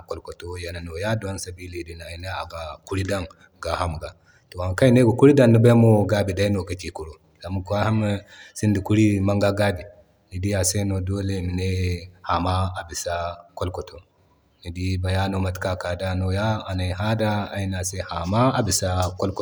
kwalkwato Yana no ya don sabili da ine aga kuri dan gahama ra. To har kan ine aga kuri dan ni bay mo gabi day ka ci kuro. Zama gahamo si da kuri man ga gaabo. Ni dii ase no dole ima ne haama bisa kwalkwato. Ni dii bayano matakan a kada nwa, anay haa da ay ne ase haama bisa